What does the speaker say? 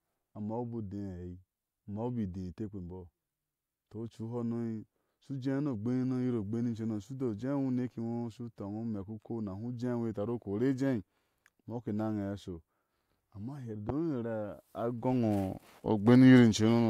a mɔkibɔɔ udéi aɛi amoki ibɔɔ idé o otekpé imbɔɔ, toh ocu hano shi jé ni ogbén u yiro ogbén i cone shiu da jéwo uner ke wɔ ushiu toŋi omek ukou na hu jéo iye shiu dau, tari u kori ejéi umɔko enaneye ahasiɔ amma ni hari a goŋe ogbén iyire ecen hano,